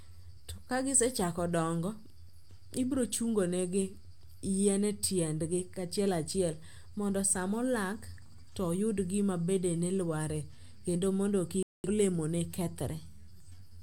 to kagisechako dongo ibro chungonegi yien e tiend gi kachiel achiel mondo samolak toyud gima bedene lware. Kendo mondo kik olemone kethre.